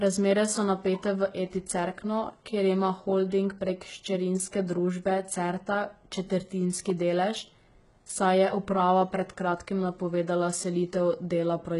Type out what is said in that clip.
Razmere so napete v Eti Cerkno, kjer ima holding prek hčerinske družbe Certa četrtinski delež, saj je uprava pred kratkim napovedala selitev dela